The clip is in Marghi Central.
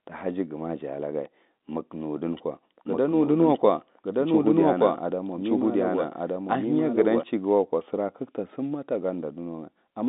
ta hagi gumaji alagah ma ga nudin ko, ga ta nudin wa ko chauhu diyana ada mo me ma alaguwa, ahenya oja ta chighi wa ko sira ka ga ta summa ta gadda ɗunoga, amma